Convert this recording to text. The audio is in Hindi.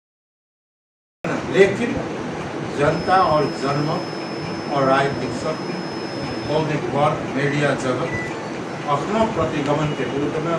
है ना लेकिन जनता और जन्म और राजनीतिक शक्ति बौद्धिक वर्ग मीडिया जगत अखनों प्रतिगमन के विरुद्ध में